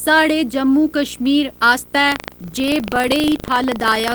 साढ़े जम्मू कश्मीर आस्तै जे बड़े ही फलदायक